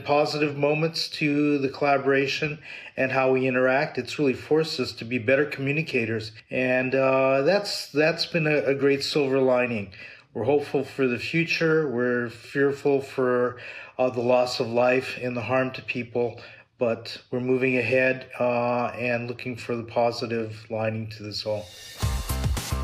positive moments to the collaboration and how we interact. It's really forced us to be better communicators, and uh, that's that's been a, a great silver lining. We're hopeful for the future. We're fearful for uh, the loss of life and the harm to people, but we're moving ahead uh, and looking for the positive lining to this all.